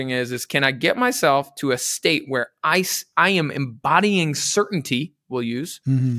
is is can I get myself to a state where I I am embodying certainty we'll use mm-hmm.